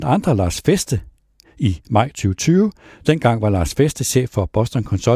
andre Lars Feste, i maj 2020. Dengang var Lars Veste chef for Boston Consulting